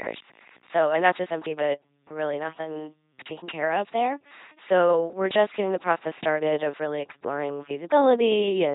years. So, and not just empty, but really nothing taken care of there. So, we're just getting the process started of really exploring feasibility